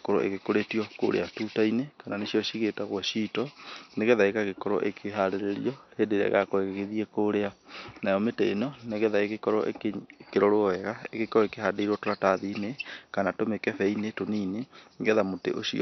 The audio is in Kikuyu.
gũgikorwo ĩgĩkũrĩtio kũria tuta-inĩ kana nĩ cio cigĩtagwo ciito. Nĩgetha ĩgakorwo ĩkĩharĩrio hĩndĩ ĩrĩa ĩrakorwo ĩgĩgĩthiĩ kũrĩa, nayo mĩtĩ ĩno nĩgetha ĩgĩkorwo ĩkĩrorwo wega ĩkoragwo ĩkĩhandĩirwo tũratathi-inĩ kana tũmĩkebe-inĩ tũnini, nĩgetha mũtĩ ũcio